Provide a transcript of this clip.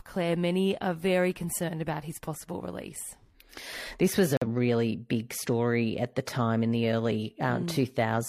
Claire, many are very concerned about his possible release. This was a really big story at the time in the early uh, mm. 2000s